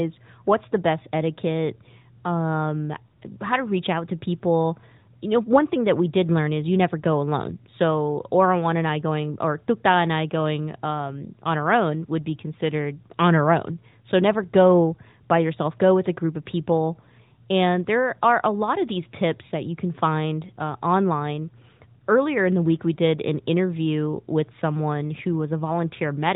what's the best etiquette, um, how to reach out to people, you know, one thing that we did learn is you never go alone. So Orawan and I going, or Tookta and I going um, on our own would be considered on our own. So never go by yourself. Go with a group of people. And there are a lot of these tips that you can find uh, online. Earlier in the week, we did an interview with someone who was a volunteer